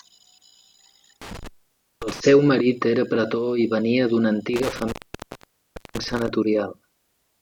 seu marit era pretor i venia d'una antiga senatorial.